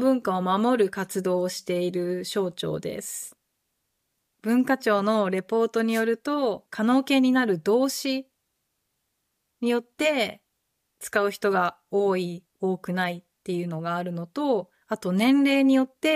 文化を守る活動をしている省庁です。文化庁のレポートによると、可能形になる動詞によって使う人が多い、多くないっていうのがあるのと、あと年齢によっ